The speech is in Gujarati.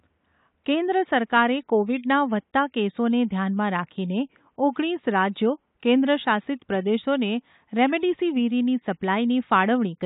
કેન્દ્ર સરકારે કોવિડના વધતા કેસોને ધ્યાનમાં રાખીને ઓગણીસ રાજ્યો કેન્દ્રશાસિત પ્રદેશોને રેમડેસિવિરીની સપ્લાઈની ફાળવણી